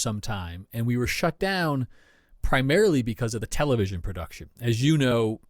some time, and we were shut down primarily because of the television production. As you know,